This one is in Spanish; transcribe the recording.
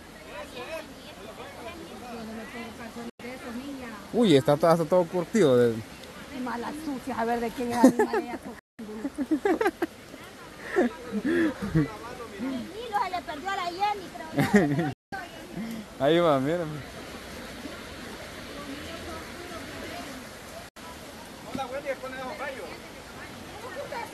Uy, está, está, está todo curtido. De... Mala sucia, a ver de quién es misma madre tocando. El hilo se le perdió a la Jenny, creo. Ahí va, miren